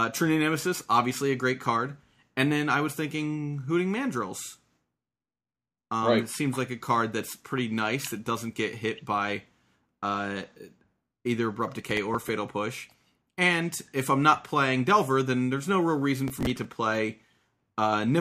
True Name Nemesis obviously a great card, and then I was thinking Hooting Mandrills. Um, right. It seems like a card that's pretty nice that doesn't get hit by uh, either abrupt decay or fatal push. And if I'm not playing Delver, then there's no real reason for me to play uh, Nimble